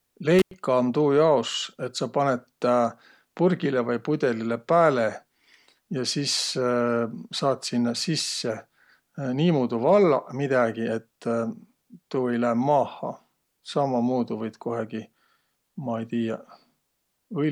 Leika um tuujaos, et sa panõt purgilõ vai pudõlilõ pääle ja sis saat sinnäq sisse niimuudu vallaq midägi, et tuu ei lääq maaha. Sammamuudu võit kohegi, ma ei tiiäq,